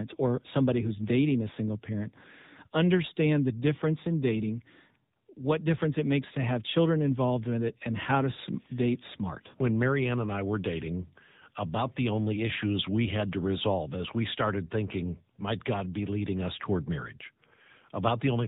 or somebody who's dating a single parent understand the difference in dating. What difference it makes to have children involved with it and how to date smart. When Marianne and I were dating, about the only issues we had to resolve as we started thinking, might God be leading us toward marriage? About the only